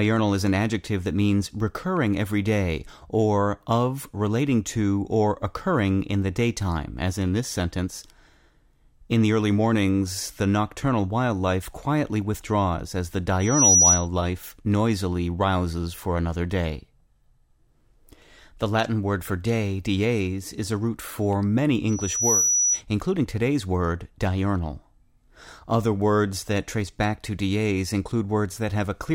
Diurnal is an adjective that means recurring every day, or of, relating to, or occurring in the daytime, as in this sentence. In the early mornings, the nocturnal wildlife quietly withdraws as the diurnal wildlife noisily rouses for another day. The Latin word for day, dies, is a root for many English words, including today's word, diurnal. Other words that trace back to days include words that have a clear